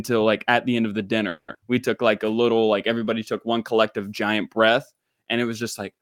until like at the end of the dinner. We took like a little like everybody took one collective giant breath, and it was just like,